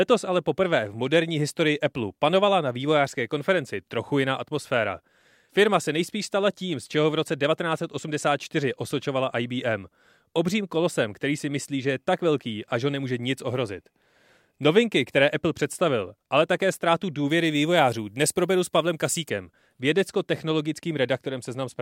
Letos ale poprvé v moderní historii Apple panovala na vývojářské konferenci trochu jiná atmosféra – Firma se nejspíš stala tím, z čeho v roce 1984 osočovala IBM. Obřím kolosem, který si myslí, že je tak velký a že ho nemůže nic ohrozit. Novinky, které Apple představil, ale také ztrátu důvěry vývojářů, dnes proberu s Pavlem Kasíkem, vědecko-technologickým redaktorem Seznam